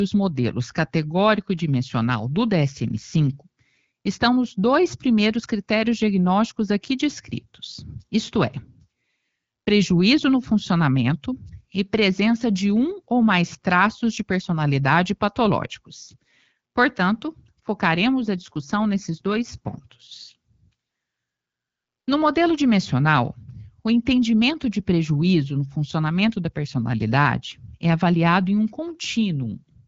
os modelos categórico e dimensional do DSM-5 estão nos dois primeiros critérios diagnósticos aqui descritos, isto é, prejuízo no funcionamento e presença de um ou mais traços de personalidade patológicos. Portanto, focaremos a discussão nesses dois pontos. No modelo dimensional, o entendimento de prejuízo no funcionamento da personalidade é avaliado em um contínuo.